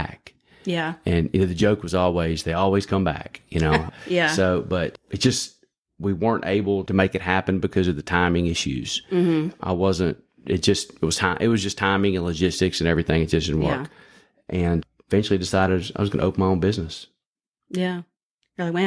back. Yeah. And you know, the joke was always they always come back, you know. yeah. So, but it just we weren't able to make it happen because of the timing issues. Mm-hmm. I wasn't. It just it was time. It was just timing and logistics and everything. It just didn't work. Yeah. And eventually decided I was going to open my own business. Yeah. You're like,